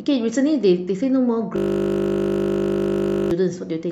okay recently they they said no more students what do you think